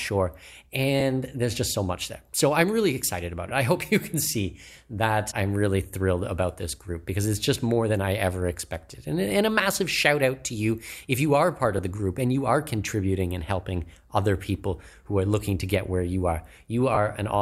offshore. And there's just so much there. So I'm really excited about it. I hope you can see that I'm really thrilled about this group because it's just more than I ever expected. And, and a massive shout out to you if you are part of the group and you are contributing and helping other people who are looking to get where you are. You are an